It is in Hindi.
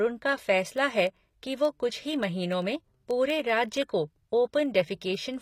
उनका फैसला है कि वो कुछ ही महीनों में पूरे राज्य को ओपन डेफिकेशन